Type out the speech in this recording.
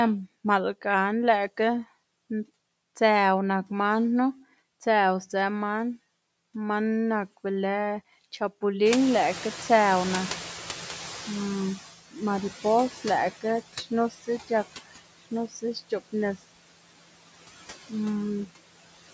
maꞌlgan lëꞌkga tsëw nak man knu, tsëw sdzë man, man nak be lë chapulin lëꞌkga tsëw nak m- maripos lëꞌkga xnusa c̲h̲ak xnusa xc̲h̲oꞌbnis.